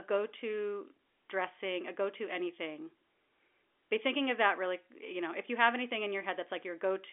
go to dressing, a go to anything, be thinking of that really, you know, if you have anything in your head that's like your go